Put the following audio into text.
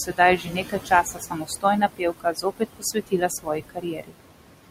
sedaj že nekaj časa samostojna pevka zopet posvetila svoji karieri.